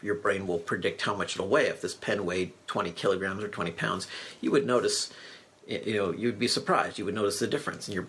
your brain will predict how much it'll weigh. If this pen weighed 20 kilograms or 20 pounds, you would notice, you know, you'd be surprised. You would notice the difference, and your